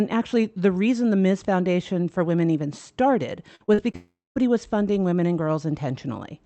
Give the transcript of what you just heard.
actually, the reason the Ms. Foundation for Women even started was because was funding women and girls intentionally.